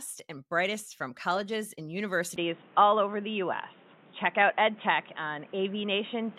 and brightest from colleges and universities all over the U.S. Check out EdTech on avnation.tv